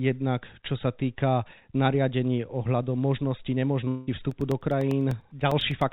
jednak, čo sa týka nariadení ohľadom možnosti, nemožnosti vstupu do krajín. Ďalší